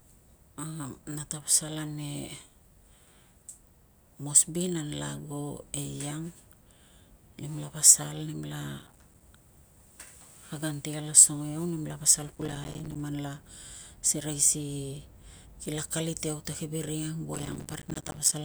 A nata pasal anei mosbi nanla ago eiang, nemla pasal nemla, kag anti kala songo iau nemla pasal pulakai nemanla serei si kinla akalit ia ta ke ring an voiang paraik nata pasal